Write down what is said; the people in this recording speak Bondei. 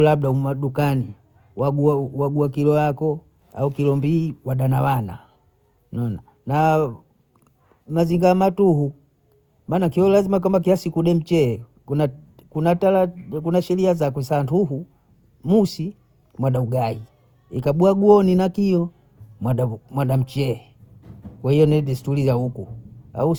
labda umadukani wagua kilo yako au kilo mbili, wada na wana, nao maziga matuhu, maana kio lazima kila siku ude mcheye, kuna sheria za kusantuhu, musi mwada ugayi, ikadagwuo nina kiu. mada mcheye, kwahiyo ni desturi za huku, au